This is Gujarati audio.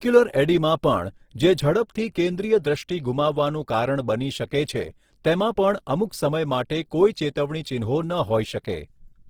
મેક્યુલર એડીમા પણ, જે ઝડપથી કેન્દ્રિય દૃષ્ટિ ગુમાવવાનું કારણ બની શકે છે, તેમાં પણ અમુક સમય માટે કોઈ ચેતવણી ચિહ્નો ન હોઈ શકે.